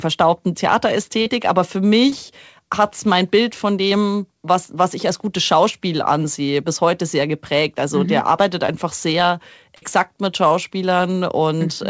verstaubten Theaterästhetik, aber für mich hat's mein Bild von dem, was, was ich als gutes Schauspiel ansehe, bis heute sehr geprägt. Also mhm. der arbeitet einfach sehr exakt mit Schauspielern und mhm.